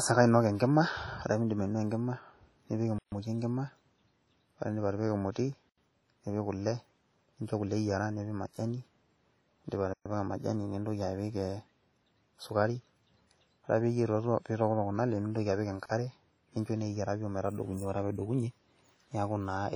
ake ainok enkima ore pee idip ainua enkima, nipik emoti enkima, nipik kule nincho kule eyiera nipik majani nintoki apik esukari. Ore pee eitokitok kunale nintoki apik enkare ore pee edokunye, neaku naa